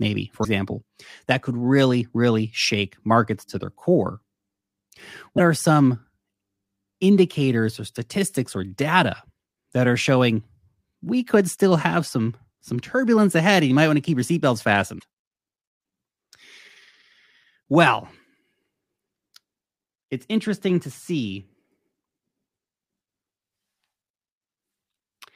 maybe, for example, that could really, really shake markets to their core. are some indicators or statistics or data that are showing we could still have some some turbulence ahead and you might want to keep your seatbelts fastened? Well, it's interesting to see